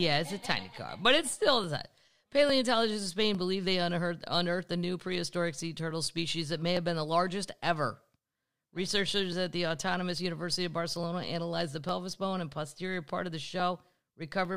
Yeah, it's a tiny car, but it's still size. Paleontologists in Spain believe they unearthed, unearthed a new prehistoric sea turtle species that may have been the largest ever. Researchers at the Autonomous University of Barcelona analyzed the pelvis bone and posterior part of the shell recovered